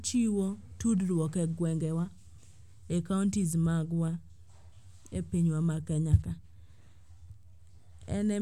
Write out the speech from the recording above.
ochiwo tudruok e gwengewa e kaontis magwa e pinywa ma Kenya ka. En ema